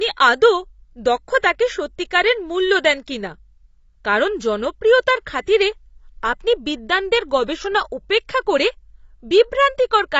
আদৌ দক্ষতাকে সত্যিকারের মূল্য দেন কিনা, কারণ জনপ্রিয়তার খাতিরে আপনি বিদ্বানদের গবেষণা উপেক্ষা করে বিভ্রান্তিকর